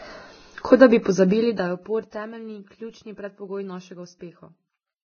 Kot da bi pozabili, da je upor temeljni, ključni predpogoj našega uspeha.